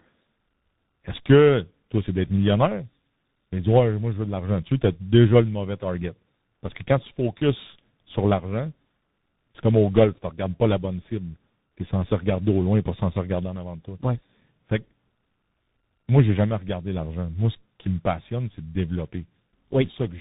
Est-ce que toi, c'est d'être millionnaire? Mais dis Ouais, moi je veux de l'argent tu as déjà le mauvais target. Parce que quand tu focuses sur l'argent, c'est comme au golf, tu ne regardes pas la bonne cible. Tu es censé regarder au loin, et pas censé regarder en avant de toi. Ouais. Fait que, moi, j'ai jamais regardé l'argent. Moi, ce qui me passionne, c'est de développer. Oui. C'est ça que